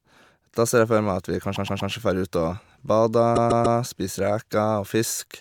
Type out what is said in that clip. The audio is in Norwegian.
Da ser jeg for meg at vi kanskje fær ut og bader, spiser reker og fisk.